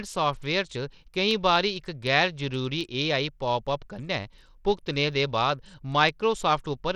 software च केईं बारी इक गैर-जरूरी एआई पॉपअप कन्नै भुगतने दे बाद माइक्रोसाफ्ट उप्पर